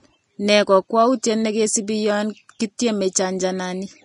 Ne kokwoutyet nekisibi yon kityeme chanjanani?